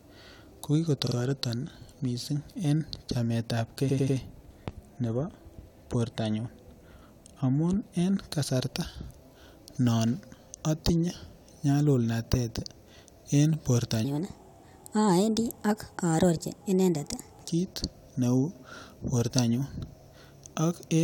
ko ki kotoreton mising en chamet ab ge nebo bortanyun amun en kasarta non atinye nyalululnatet en bortanyun awendi ak aarorchi inendet kit neu bortanyun ak en